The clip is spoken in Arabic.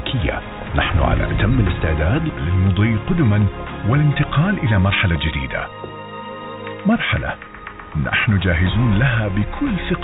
الأمريكية نحن على أتم الاستعداد للمضي قدما والانتقال إلى مرحلة جديدة مرحلة نحن جاهزون لها بكل ثقة